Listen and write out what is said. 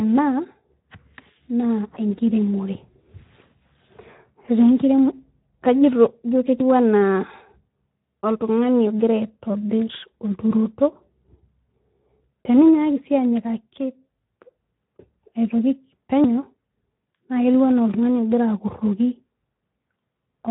enaa naa enkiremoree igiraa akurokii